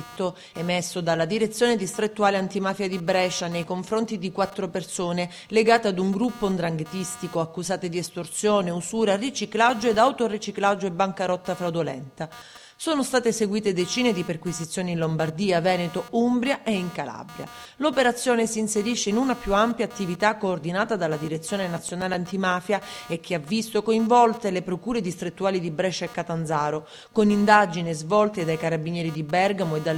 delitto emesso dalla direzione distrettuale antimafia di Brescia nei confronti di quattro persone legate ad un gruppo ndranghetistico accusate di estorsione, usura, riciclaggio ed autoriciclaggio e bancarotta fraudolenta. Sono state eseguite decine di perquisizioni in Lombardia, Veneto, Umbria e in Calabria. L'operazione si inserisce in una più ampia attività coordinata dalla Direzione Nazionale Antimafia e che ha visto coinvolte le procure procure distrettuali di Brescia e Catanzaro, con indagini svolte dai carabinieri di Bergamo e dalle